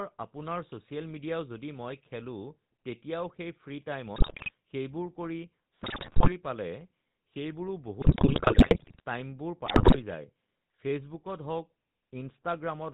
আপোনাৰ ছ'চিয়েল মিডিয়াও যদি মই খোলোঁ তেতিয়াও সেই ফ্ৰী টাইমত সেইবোৰ কৰি চাৰ্ফ কৰি পালে সেইবোৰো বহুত সোনকালে টাইমবোৰ পাৰ হৈ যায় ফেচবুকত হওক ইনষ্টাগ্ৰামত